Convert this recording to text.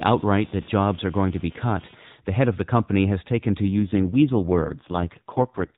outright that jobs are going to be cut, the head of the company has taken to using weasel words like corporate